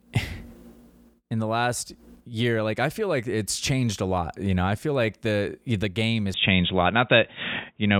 in the last year like i feel like it's changed a lot you know i feel like the the game has changed a lot not that you know